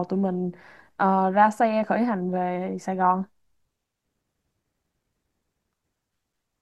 tụi mình ờ, ra xe khởi hành về Sài Gòn